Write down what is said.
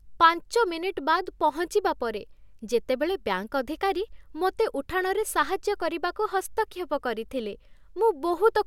ପାଞ୍ଚ ମିନିଟ୍ ବାଦ୍ ପହଞ୍ଚିବା ପରେ, ଯେତେବେଳେ ବ୍ୟାଙ୍କ୍ ଅଧିକାରୀ ମୋତେ ଉଠାଣରେ ସାହାଯ୍ୟ କରିବାକୁ ହସ୍ତକ୍ଷେପ କରିଥିଲେ, ମୁଁ ବହୁତ